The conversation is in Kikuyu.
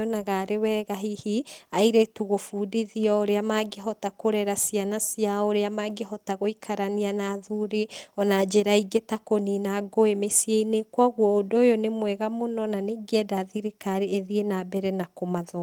nyonaga arĩ wega hihi, airĩtu gũbũndithio ũrĩa mangĩhota kũrera ciana ciao, ũrĩa mangĩhota gũikarania na athuri, ona njĩra ingĩ ta kũnina ngũĩ mĩciĩinĩ, koguo ũndũ ũyũ nĩ mwega mũno na nĩingĩenda thirikari ĩthiĩ nambere na